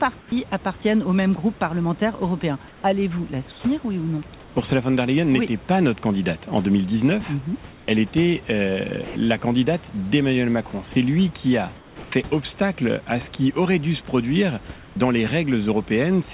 partis appartiennent au même groupe parlementaire européen. Allez-vous la soutenir, oui ou non Ursula von der Leyen n'était pas notre candidate en 2019. Mhm. Elle était euh, la candidate d'Emmanuel Macron. C'est lui qui a fait obstacle à ce qui aurait dû se produire dans les règles européennes.